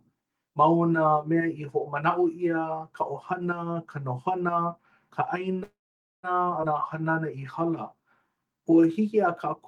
ma o nā mea i hoʻomanaʻo ʻia, ka ʻohana, ka nohona, ka ʻāina nā hanana i hala. ua hiki iā kākou